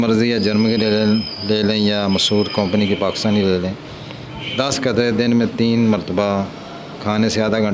مرضی یا جرم کے لے لیں لے لیں یا مشہور کمپنی کی پاکستانی لے لیں دس قدر دن میں تین مرتبہ کھانے سے آدھا